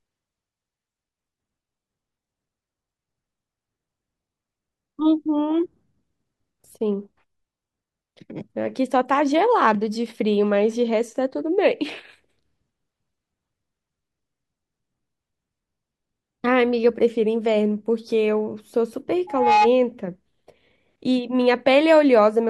Uhum. Sim. Aqui só tá gelado de frio, mas de resto tá tudo bem. Ah, amiga, eu prefiro inverno, porque eu sou super calorenta e minha pele é oleosa, meu